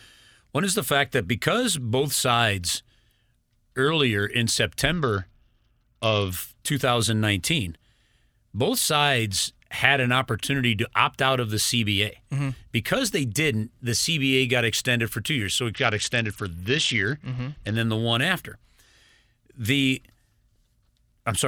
one is the fact that because both sides earlier in September of 2019, both sides had an opportunity to opt out of the CBA. Mm-hmm. Because they didn't, the CBA got extended for two years. So it got extended for this year mm-hmm. and then the one after. The I'm sorry,